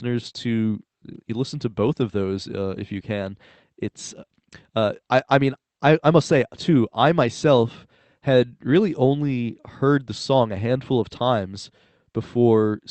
listeners to listen to both of those uh, if you can. It's, uh, I, I mean, I, I must say, too, I myself had really only heard the song a handful of times before